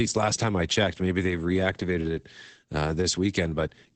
least last time I checked, maybe they've reactivated it. Uh, this weekend, but